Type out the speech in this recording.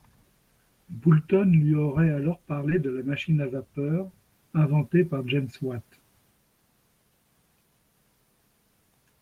Boulton lui aurait alors parlé de la machine à vapeur inventée par James Watt.